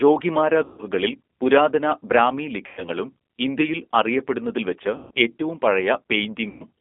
ജോഗിമാര ഗുഹകളിൽ പുരാതന ബ്രാഹ്മി ലിഖിതങ്ങളും ഇന്ത്യയിൽ അറിയപ്പെടുന്നതില്‍വച്ച് ഏറ്റവും പഴയ പെയിന്റിംഗും